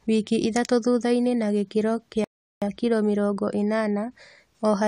wiki ithatũ thuthainĩ na gĩkĩro kĩa kilo mĩrongo ĩnana o